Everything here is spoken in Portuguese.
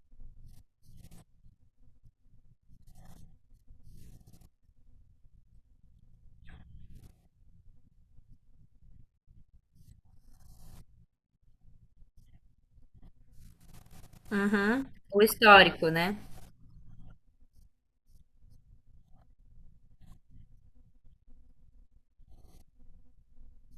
Uhum. O histórico, né?